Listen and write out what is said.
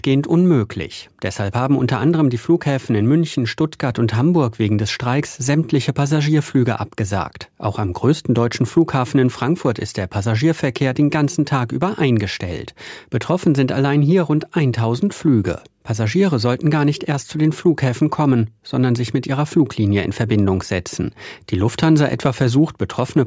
weitgehend unmöglich. Deshalb haben unter anderem die Flughäfen in München, Stuttgart und Hamburg wegen des Streiks sämtliche Passagierflüge abgesagt. Auch am größten deutschen Flughafen in Frankfurt ist der Passagierverkehr den ganzen Tag über eingestellt. Betroffen sind allein hier rund 1000 Flüge. Passagiere sollten gar nicht erst zu den Flughäfen kommen, sondern sich mit ihrer Fluglinie in Verbindung setzen. Die Lufthansa etwa versucht, betroffene